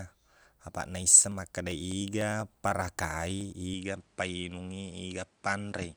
Apaq naisseng makkeda iga parakai, iga painung i, iga panre